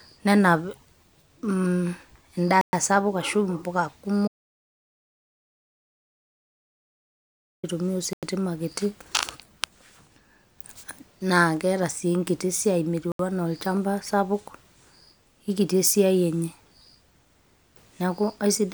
nenap indaa sapuk ashu imbuka kumok neitumiya ositima kiti, naa keeta sii nkiti siaai metiuanaa olchamba sapuk, ekiti esiaai enye naaku esidai